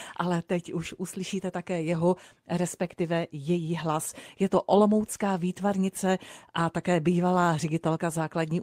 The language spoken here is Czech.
ale teď už uslyšíte také jeho, respektive její hlas. Je to olomoucká výtvarnice a také bývalá ředitelka základní